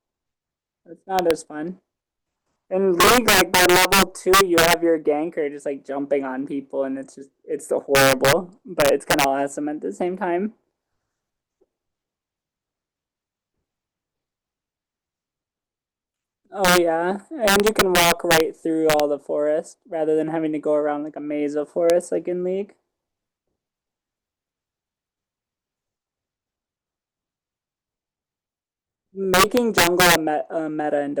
it's not as fun. In League, like by level two, you have your ganker just like jumping on people, and it's just it's so horrible, but it's kind of awesome at the same time. Oh yeah, and you can walk right through all the forest rather than having to go around like a maze of forest like in League. Making jungle a, me a meta in